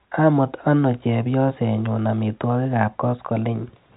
Amut ano chepyosenyu amitwogikap koskoliny.